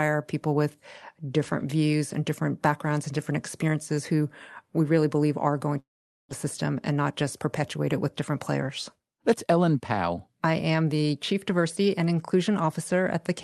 people with different views and different backgrounds and different experiences who we really believe are going system and not just perpetuate it with different players? That's Ellen Pao. I am the Chief Diversity and Inclusion Officer at the